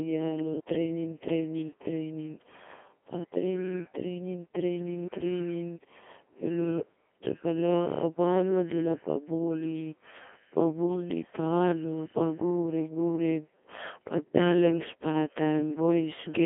ari alo, training, training, training, pa training, training, training, training. Pelo, taupa aloadia ela pa bolly, pa bolly pa alo, pa gore, gore, gore, pa challenge papara taim boys,